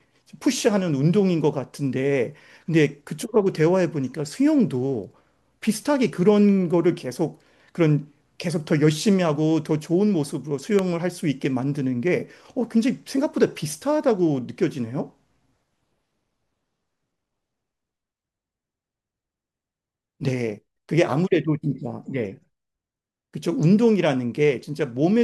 푸시하는 운동인 것 같은데, 근데 그쪽하고 대화해 보니까 수영도 비슷하게 그런 거를 계속 그런 계속 더 열심히 하고 더 좋은 모습으로 수영을 할 수 있게 만드는 게 어, 굉장히 생각보다 비슷하다고 느껴지네요. 네, 그게 아무래도 진짜 네. 그쵸. 운동이라는 게 진짜